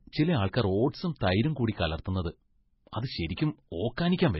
ചില ആൾക്കാർ ഓട്സും , തൈരും കൂടി കലർത്തുന്നത്? അത് ശെരിക്കും ഓക്കാനിക്കാൻ വരും